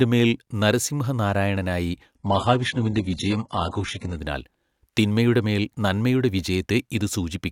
മേൽ നരസിംഹ നാരായണനായി മഹാവിഷ്ണുവിൻ്റെ വിജയം ആഘോഷിക്കുന്നതിനാൽ, തിന്മയുടെ മേൽ നന്മയുടെ വിജയത്തെ ഇത് സൂചിപ്പിക്കുന്നു.